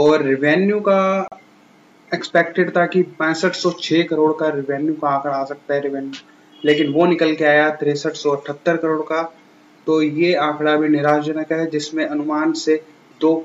और रिवेन्यू का एक्सपेक्टेड था कि पैंसठ करोड़ का रिवेन्यू का आंकड़ा आ सकता है रिवेन्यू लेकिन वो निकल के आया तिरसठ करोड़ का तो ये आंकड़ा भी निराशजनक है जिसमें अनुमान से दो